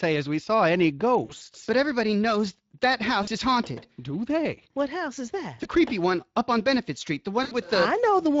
say as we saw any ghosts. But everybody knows that house is haunted. Do they? What house is that? The creepy one up on Benefit Street, the one with the. I know the